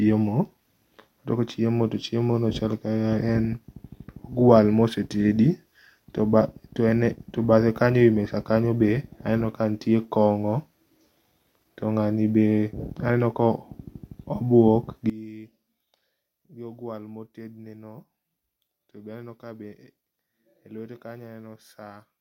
chiemo toko chiemo to chiemo no chalo ka en ogwal mosetedi, to bathe kanyo e mesa kanyo be aneno kanitie kongo. To ngani be aneno ka obuok gi ogwal ma otedne no, to be aneno kabe elwete kanyo aneno saa